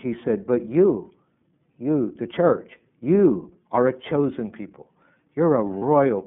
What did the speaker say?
he said, But you, you, the church, you are a chosen people. You're a royal